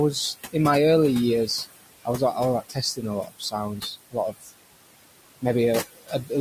was in my early years. I was. I was like testing a lot of sounds, a lot of maybe a, a, a